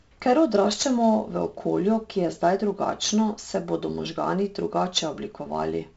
Ker odraščamo v okolju, ki je zdaj drugačno, se bodo možgani drugače oblikovali.